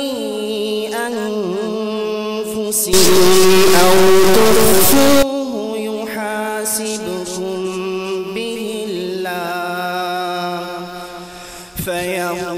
أنفسكم أو تخفوه يحاسبكم به الله فيغفر